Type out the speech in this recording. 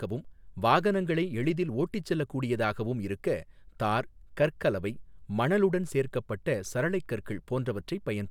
வாகனங்களை எளிதில் ஓட்டிச் செல்லக் கூடியதாகவும் இருக்க தார், கற்கலவை, மணலுடன் சேர்க்கப்பட்ட சரளைக் கற்கள் போன்றவற்றைப்